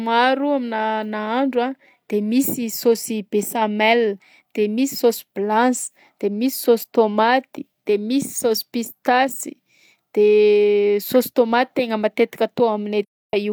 maro aminà nahandro a de misy saosy besamelle, de misy saosy blansy, de misy saosy tômaty, de misy saosy pistasy; de saosy tômaty tegna matetika atao aminay io